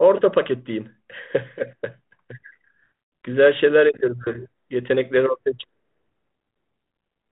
orta paket diyeyim. Güzel şeyler yapıyoruz. böyle. Yetenekleri ortaya çıkıyor.